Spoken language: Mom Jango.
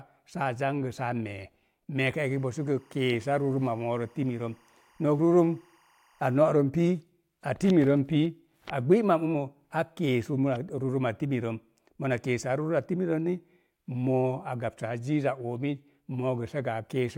saa zangə saa mee, meeka eki boo sə gə keesa ruurum a moonə timirəm. Nok ruurəm a no'rəm pii, a timirəm pii a gbi mam umo a kees rumra ruruma timirəm. mona keesaa rurəma tumirəm ni, moo a gab saa ziiza omiz, moo gə sə gə a keesək